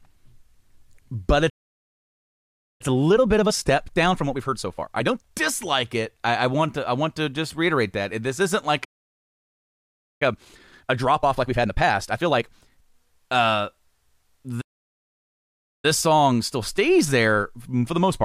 But it's a little bit of a step down from what we've heard so far. I don't dislike it. I, I want to I want to just reiterate that this isn't like a a drop off like we've had in the past. I feel like uh, this song still stays there for the most